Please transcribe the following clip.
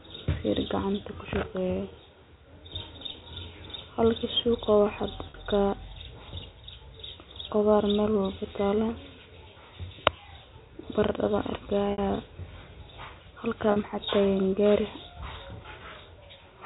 gacanta kushageyo, halka suga waxa arka qudar mel walba taloo, baradadhan arkaya, halka waxa tagan gari.